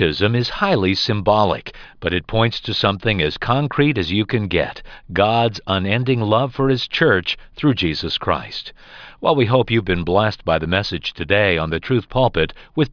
is highly symbolic, but it points to something as concrete as you can get God's unending love for His church through Jesus Christ. Well, we hope you've been blessed by the message today on the Truth Pulpit with